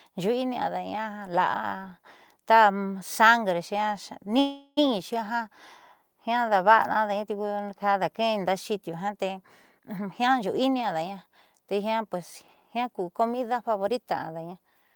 yuui'ini ada'aña ta'a ta sangrexi niiñixi jiaa daava'ana tiuku ja daa ke'endo xiitniu jiaa te jiaa yuui'ina ada'aña te jiaa ku comida favorito ada'aña.